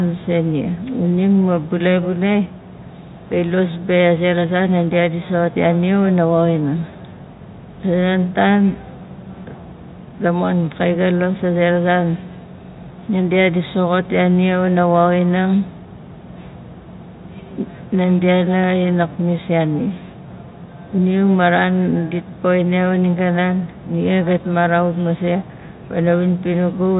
masei nia xuning ma bulai, bulai gai los be a zera zan nandia di soxot ya nia wana woxinang a zonon tan, tamon gai na los a zera zan nandia di soxot ya nia wana woxinang nandia nanga dina pnis ya nia xuning ma ran dit poxin ya xuning kanan nia gat marawut masei pana winpinagu